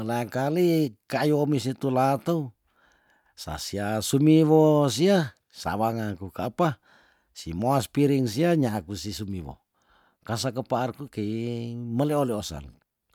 leangkali kaayo omi si tula teu sa sia sumiwo sia sawang aku ka apa si moas piring sia nyaaku si sumiwo kasa kepaarku keng melioliosen